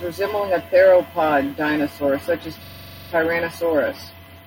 resembling a theropod dinosaur such as Tyrannosaurus.